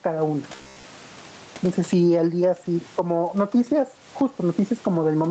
cada una. Entonces sí, el día sí, como noticias, justo noticias como del